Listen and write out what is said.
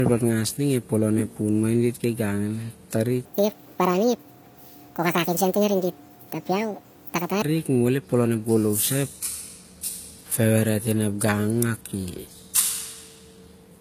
an lon ngas ning, ep polon ep fun mah- ining. Iding ep baran ning ep rarakai in- dit, mah iau- ao- ao- oh-ep polon ep goloh sen na rereh rak akak suri.